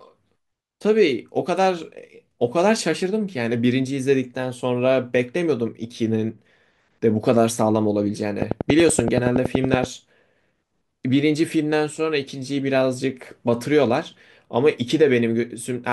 tabii o kadar o kadar şaşırdım ki yani birinci izledikten sonra beklemiyordum 2'nin de bu kadar sağlam olabileceğini. Biliyorsun genelde filmler birinci filmden sonra ikinciyi birazcık batırıyorlar. Ama iki de benim gözüm,